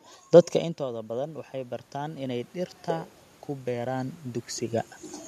Dadka intooda badan waxay bartaan inay dhirta ku beeraan dugsiga.